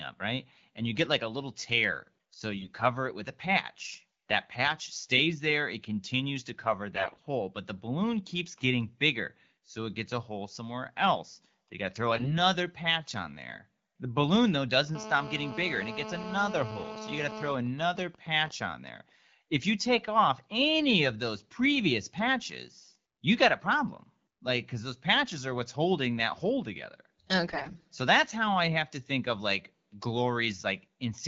up, right? And you get like a little tear. So you cover it with a patch. That patch stays there, it continues to cover that hole, but the balloon keeps getting bigger, so it gets a hole somewhere else. They got to throw another patch on there. The balloon, though, doesn't stop getting bigger and it gets another hole. So you got to throw another patch on there. If you take off any of those previous patches, you got a problem. Like, because those patches are what's holding that hole together. Okay. So that's how I have to think of like Glory's like